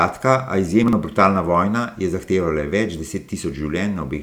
Kratka, a izjemno brutalna vojna je zahtevala več deset tisoč življenj na obeh